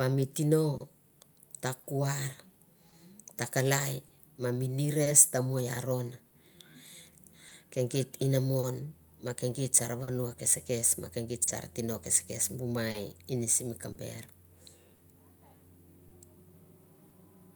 va mi tino ta kuar ta kalar ma nires ta mo aron ka git ina mon ma kegier sar vano kes kes ma kegier bu mai ini simi kaber